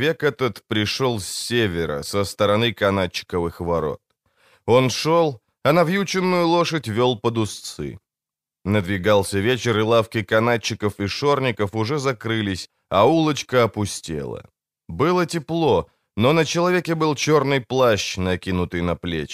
этот пришел с севера, со стороны канатчиковых ворот. Он шел, а навьюченную лошадь вел под узцы. Надвигался вечер, и лавки канатчиков и шорников уже закрылись, а улочка опустела. Было тепло, но на человеке был черный плащ, накинутый на плечи.